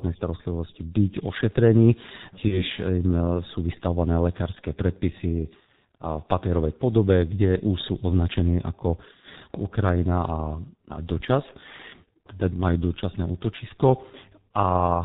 starostlivosti, byť ošetrení, tiež im e, sú vystavované lekárske predpisy v papierovej podobe, kde už sú označení ako Ukrajina a, a dočas teda majú dočasné útočisko a